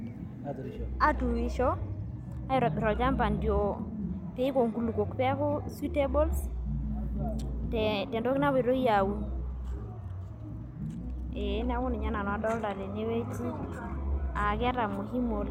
aturisho aitobir olchamba pepuo nkulukuok ee neeta ninye nanu adolta tenewueji